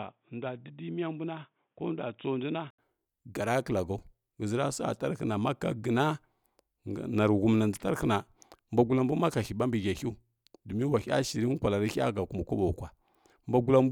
ndua didimiya mbun kandua tsonduna gara klahəau ghəʒi sarasa tdarhin maka gena sanari ndarihina buagula mbuna kahi ɓa mbi həahiu domin ula hə shiri kwala rehə həkumi kaɓo kwa mbagu la